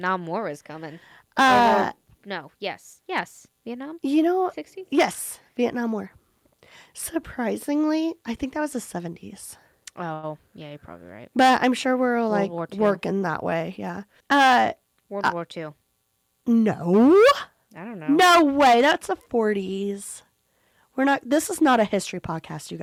Vietnam War was coming. Uh, no, yes, yes, Vietnam. You know, 60s? Yes, Vietnam War. Surprisingly, I think that was the 70s. Oh, yeah, you're probably right. But I'm sure we're World like working that way. Yeah. Uh, World uh, War II. No. I don't know. No way. That's the 40s. We're not. This is not a history podcast, you